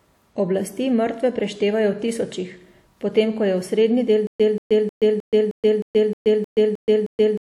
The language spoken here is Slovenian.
Oblasti mrtve preštevajo v tisočih, potem ko je osrednji del